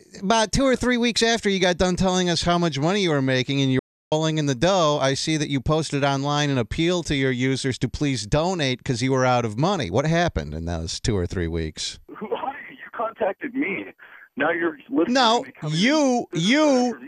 about two or three weeks after you got done telling us how much money you were making and you rolling in the dough, I see that you posted online an appeal to your users to please donate because you were out of money. What happened in those two or three weeks? you contacted me. Now you're listening. No, you, you,